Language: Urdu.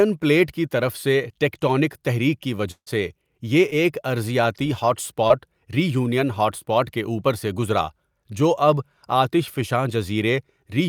پلیٹ کی طرف سے ٹیکٹونک تحریک کی وجہ سے یہ ایک ارضیاتی hot spot Reunion hot spot کے اوپر سے گزرا جو اب آتش فشاں جزیرے ری